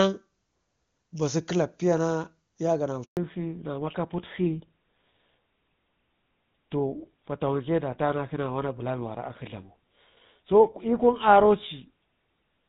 basuk klapiya na makaputkshin to fatawanke da makakshi nawan bulan wara akshi dlamu so ikun aroci